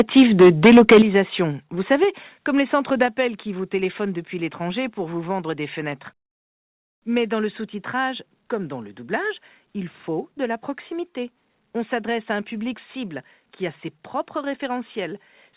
tentatives de délocalisation. Vous savez, comme les centres d'appel qui vous téléphonent depuis l'étranger pour vous vendre des fenêtres. Mais dans le sous-titrage, comme dans le doublage, il faut de la proximité. On s'adresse à un public cible qui a ses propres référentiels.